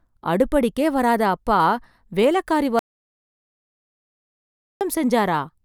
அடுப்படிக்கே வராத அப்பா, வேலைக்காரி சுத்தம் செஞ்சாரா...